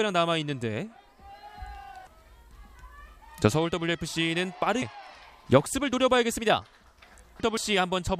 남아있는데 자 서울 WFC는 빠르게 역습을 노려봐야겠습니다. WFC 한 번